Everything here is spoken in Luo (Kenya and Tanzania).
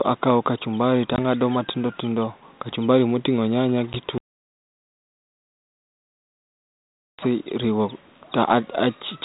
akawo kachumbari tang'ado matindo tindo, kachumabri moting'o nyanya gi kitungu. kaseriwo ka achamo